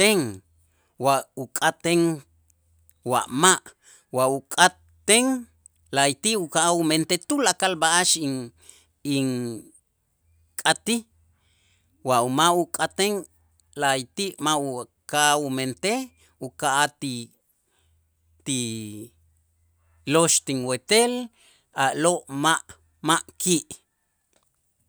ten wa uk'aten wa ma' wa uk'aten la'ayti' uka'aj umentej tulakal b'a'ax in- ink'atij wa u ma' uk'aten la'ayti' ma' u- uka'aj umentej uka'aj ti- ti lox tinwetel a'lo' ma' ma' ki'.